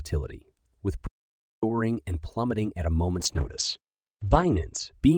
volatility, with soaring and plummeting at a moment's notice. Binance, being